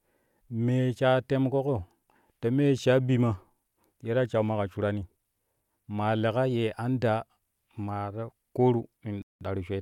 mee shai temoƙoƙo ta mee sha ɓima ye ta shau ma ka shurani maa leƙa yee an da maa ta kooru in ɗaru schweei